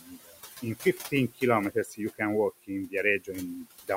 Uh, in 15 kilometers, you can work in Viareggio in, down